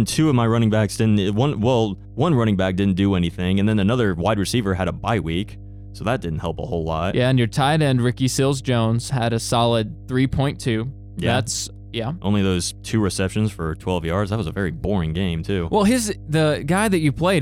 two of my running backs didn't. One, well, one running back didn't do anything, and then another wide receiver had a bye week, so that didn't help a whole lot. Yeah, and your tight end Ricky Seals Jones had a solid three point two. Yeah, that's yeah. Only those two receptions for twelve yards. That was a very boring game too. Well, his the guy that you played,